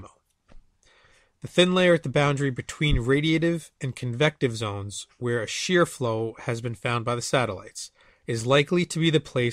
The thin layer at the boundary between radiative and convective zones, where a shear flow has been found by the satellites is likely to be the place